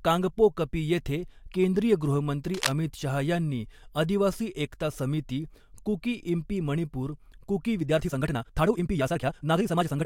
कांगपोकपी येथे केंद्रीय गृहमंत्री अमित शहा यांनी आदिवासी एकता समिती, कुकी इंपी मणिपूर, कुकी विद्यार्थी संघटना, थाडौइंपी यासारख्या नागरी समाज